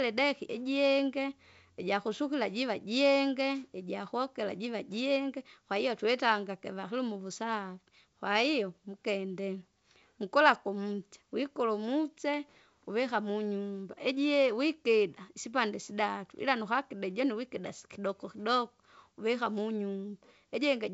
ideki ijienge, ijakusukira jiva jenge, ijakokera jiva jienge. Kwahiyo twitanga kivahilimo uvusaga, kwahiyo mukende, mukula kumcha, wikule umutse, uvika munyumba ijie wikida isipande sitatu ila nukakide jene uwikide siki kidokokidoko vuvika munyumba. Ijingi